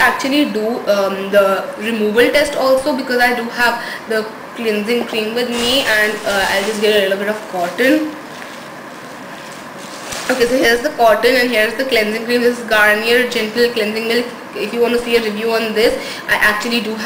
actually do um, the removal test also because I do have the cleansing cream with me and uh, I'll just get a little bit of cotton Okay, so here's the cotton and here's the cleansing cream. This is Garnier Gentle Cleansing Milk. If you want to see a review on this, I actually do